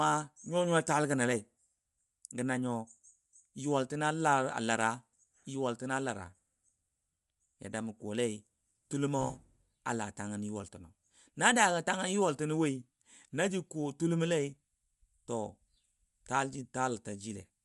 yuwa yuwai tal gənɔ le gə na nyo yuwal tənɔtɨna lara yuwal tɨna lara yadda mə kɔlai tʊlʊmɔla tan gən yuwal tɨnɔ ya dagɔ tan gən yuwalɔi na ja kɔ tʊlʊmɔ lei to talo taji le